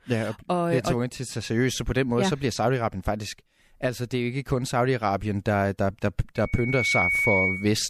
Ja, og, og det er tungt til tage seriøst, så på den måde ja. så bliver Saudi-Arabien faktisk Altså, det er ikke kun Saudi-Arabien, der, der, der, der pynter sig for Vesten,